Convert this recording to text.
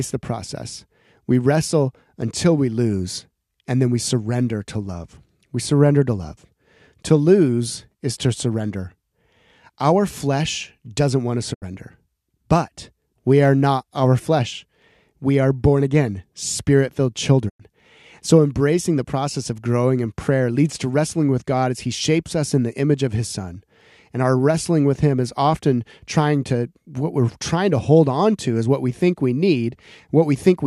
the process. We wrestle until we lose, and then we surrender to love. We surrender to love. To lose is to surrender our flesh doesn't want to surrender, but we are not our flesh. We are born again, spirit filled children. So, embracing the process of growing in prayer leads to wrestling with God as He shapes us in the image of His Son. And our wrestling with Him is often trying to, what we're trying to hold on to is what we think we need, what we think we